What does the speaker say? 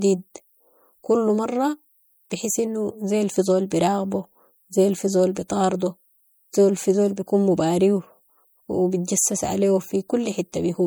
كل مرة بس زي الفي زول براقبو زي الفي زول بطاردو زي الفي زول بكون مباريهو و بتجسس عليهو في كل حتة هو